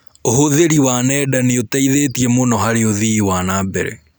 ũhũthĩri wa nenda nĩũteithĩtie mũno harĩ ũthii wa nambere.